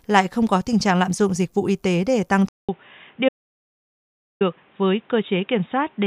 lại không có tình trạng lạm dụng dịch vụ y tế để tăng thu. Điều được với cơ chế kiểm soát